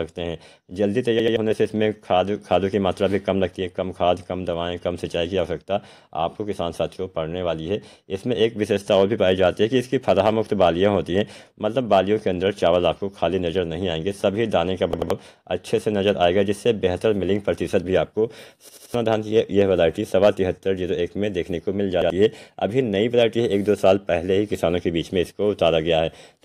सकते हैं जल्दी तैयार होने से इसमें खाद खादों की मात्रा भी कम लगती है कम खाद कम दवाएँ कम सिंचाई की आवश्यकता आपको किसान साथियों पड़ने वाली है इसमें एक विशेषता और भी पाई जाती है कि इसकी फराह मुक्त बालियाँ होती हैं मतलब बालियों के अंदर चावल आपको खाली नज़र नहीं आएंगे सभी दाने का भराव अच्छे से नज़र आएगा जिससे बेहतर मिलिंग प्रतिशत भी आपको सामाना धान की यह वैरायटी सवा तिहत्तर जीरो एक में देखने को मिल जाती है अभी नई वैरायटी है एक दो साल पहले ही किसानों के बीच में इसको उतारा गया है